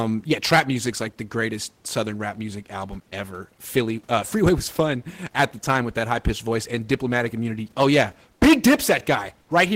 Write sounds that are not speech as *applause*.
yeah, trap music's like the greatest southern rap music album ever. Philly uh, *laughs* Freeway was fun at the time with that high pitched voice and diplomatic immunity. Oh yeah, big Dipset guy right